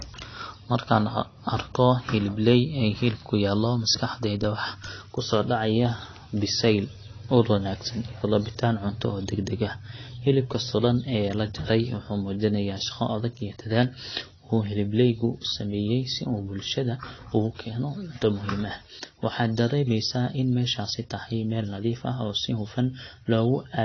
Markaan arko hilibleey ay hilib yaallo maskaxdayda waxa ku soo dhacaya biseyl, ur wanaagsan, iyo rabitaan cunto oo degdeg ah. Hilibka sudhan ee la jaray wuxuu muujinayaa shaqo adag iyo dadaal uu hilibleygu sameeyay si uu bulshada ugu keeno cunto muhiim ah. Waxaad dareemaysaa in meeshaasi tahay meel nadiif ah oo si hufan loogu